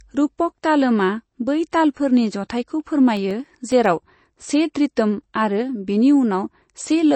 रूपक तालमआ बै तालफोरनि जथायखौ फोरमायो जेराव से धृतम् आरो बिनि उनाव से